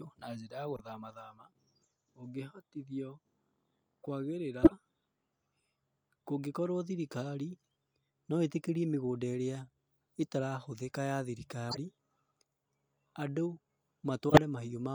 na njĩra ya gũthama thama, ũngĩhotithio kũagĩrĩra, kũngĩkorwo thirikari, no ĩtĩkĩrie mĩgũnda ĩrĩa, ĩtarahũthĩka ya thirikari, andũ matware mahiũ